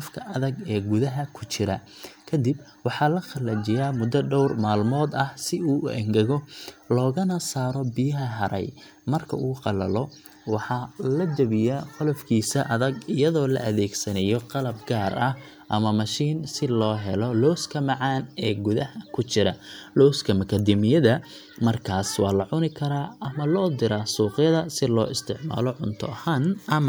adag ee gudaha ku jira. Kadib waxaa la qalajiyaa muddo dhowr maalmood ah si uu u engego, loogana saaro biyaha haray. Marka uu qalalo, waxaa la jebiyaa qolofkiisa adag iyadoo la adeegsanayo qalab gaar ah ama mashiin si loo helo lawska macaan ee gudaha ku jira. Lawska macadami yada markaas waa la cuni karaa ama loo diraa suuqyada si loo isticmaalo cunto ahaan ama